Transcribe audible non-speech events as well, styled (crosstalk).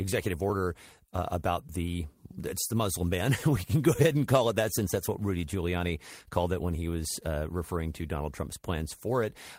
executive order uh, about the it's the Muslim ban. (laughs) we can go ahead and call it that since that's what Rudy Giuliani called it when he was uh, referring to Donald Trump's plans for it.